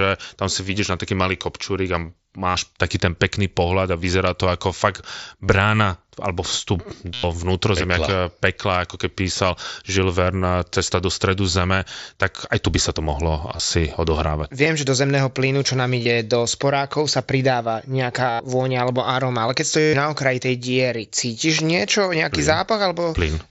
čiže tam si vidíš na taký malý kopčúrik a máš taký ten pekný pohľad a vyzerá to ako fakt brána alebo vstup do vnútrozemia, pekla. pekla, ako keď písal Žil Verne, cesta do stredu zeme, tak aj tu by sa to mohlo asi odohrávať. Viem, že do zemného plynu, čo nám ide do sporákov, sa pridáva nejaká vôňa alebo aroma, ale keď stojíš na okraji tej diery, cítiš niečo, nejaký plyn. zápach? Alebo... Plyn.